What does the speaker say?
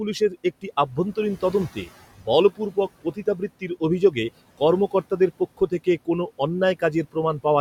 পুলিশের একটি অভ্যন্তরীণ তদন্তে, বলপূর্বক পতিতাবৃত্তির অভিযোগে কর্মকর্তাদের পক্ষ থেকে কোনও অন্যায় কাজের প্রমাণ পাওয়া